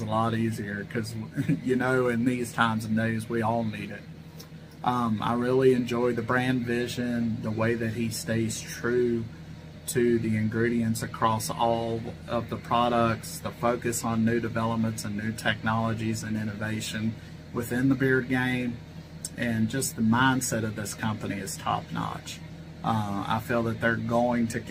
a lot easier because, you know, in these times and days, we all need it. Um, I really enjoy the brand vision, the way that he stays true to the ingredients across all of the products, the focus on new developments and new technologies and innovation within the beard game, and just the mindset of this company is top notch. Uh, I feel that they're going to